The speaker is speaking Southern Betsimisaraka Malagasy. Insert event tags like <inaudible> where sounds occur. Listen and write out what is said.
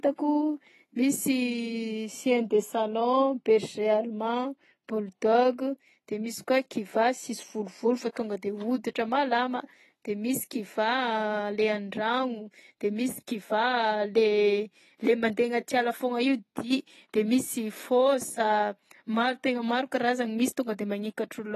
fantako: misy chien de salon, berger allemand, bulldog, de misy koa kivà sisy volovolo fa onga de hoditra malama de misy kivà <hesitation> le an-dragno de misy kivà le le mandeha agnaty ala foagna io dia, de misy fôsa, maro tegna maro karazany. Misy tonga de magnaikatra olona